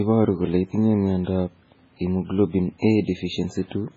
Iporu ne kole itinye miondap Immunoglobulin A deficiency 2?